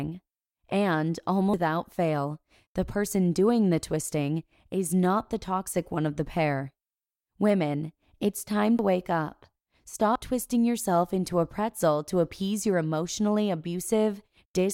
And almost without fail, the person doing the twisting is not the toxic one of the pair. Women, it's time wake up. Stop twisting yourself into a pretzel to appease your emotionally abusive,